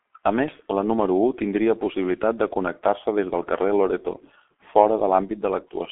A més, la número u tindria possibilitat de connectar-se des del carrer Loreto, fora de l'àmbit de l'actuació.